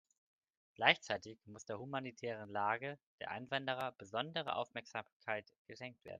Gleichzeitig muss der humanitären Lage der Einwanderer besondere Aufmerksamkeit geschenkt werden.